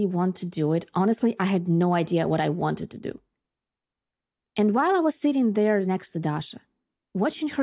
want to do it. Honestly, I had no idea what I wanted to do. And while I was sitting there next to Dasha, watching her